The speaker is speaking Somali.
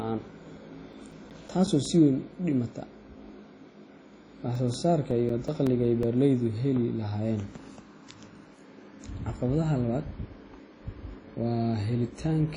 la’aan, taasoo si weyn u dhimata wax-soo-saarka iyo dakhligii ay beeraleydu heli lahaayeen. Caqabadda labaad waa helitaanka